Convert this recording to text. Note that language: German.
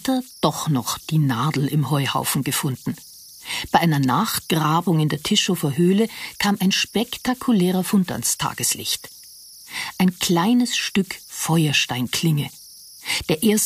doch noch die Nadel im Heuhaufen gefunden. Bei einer Nachgrabung in der Tischhofer Höhle kam ein spektakulärer Fund ans Tageslicht. Ein kleines Stück Feuersteinklinge, der